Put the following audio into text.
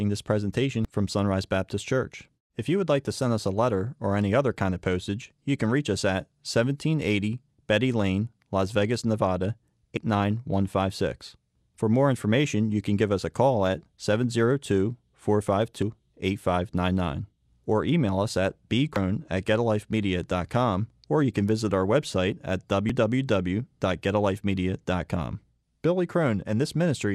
this presentation from Sunrise Baptist Church. If you would like to send us a letter or any other kind of postage, you can reach us at 1780 Betty Lane, Las Vegas, Nevada 89156. For more information, you can give us a call at 702 452 8599 or email us at bcrone at getalifemedia.com, or you can visit our website at www.getalifemedia.com. Billy Crone and this ministry